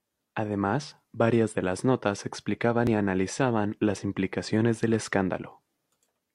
Además, varias de las notas explicaban y analizaban las implicaciones del escándalo.